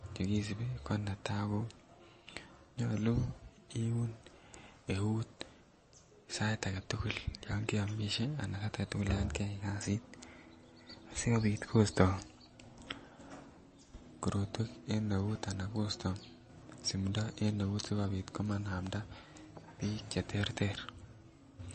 chegisibi, ko netaa koo nyolu iiun neuut sait agetugul anan yaan keyaai kasiit sigobiit kosto korotweek en euut anan kostoo siimndo en euut sigobiit komanamda biik cheterter,